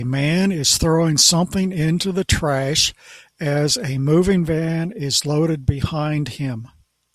man is throwing something into the trash as a moving van is loaded behind him